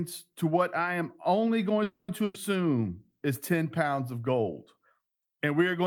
to what I am only going to assume is 10 pounds of gold. And we are going